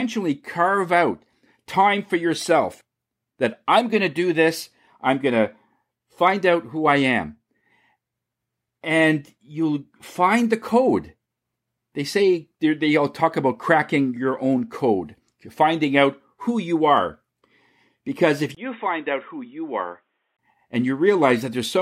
intentionally carve out time for yourself that I'm going to do this, I'm going to find out who I am. And you'll find the code. They say they all talk about cracking your own code, finding out who you are. Because if you find out who you are and you realize that there's so